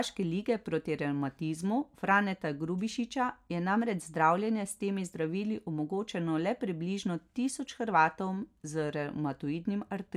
Hrvaške lige proti revmatizmu Franeta Grubišića je namreč zdravljenje s temi zdravili omogočeno le približno tisoč Hrvatom z revmatoidnim